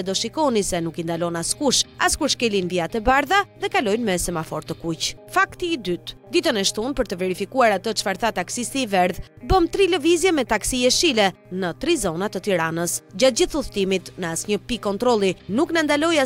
do shikoni se nuk indalon askush, askur shkelin via të bardha dhe kalojnë me semafor të kuq. Fakti i dytë, ditën e shtunë për të verifikuar atë qëfar tha taksisti i verdh, bëm tri lëvizje me taksi jeshile në tri zonat të tiranës. Gjatë gjithë uthtimit, në një pik kontroli, nuk në ndaloj